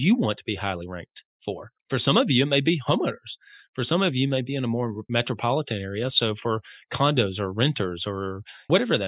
you want to be highly ranked for? For some of you, it may be homeowners. For some of you, may be in a more metropolitan area. So for condos or renters or whatever that